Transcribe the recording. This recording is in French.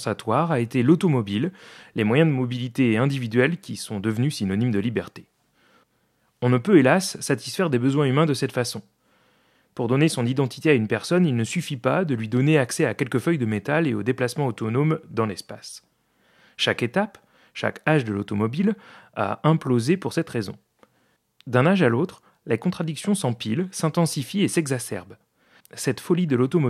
compensatoire a été l'automobile, les moyens de mobilité individuels qui sont devenus synonymes de liberté. On ne peut hélas satisfaire des besoins humains de cette façon. Pour donner son identité à une personne, il ne suffit pas de lui donner accès à quelques feuilles de métal et au déplacement autonome dans l'espace. Chaque étape, chaque âge de l'automobile, a implosé pour cette raison. D'un âge à l'autre, les contradictions s'empilent, s'intensifient et s'exacerbent. Cette folie de l'automobile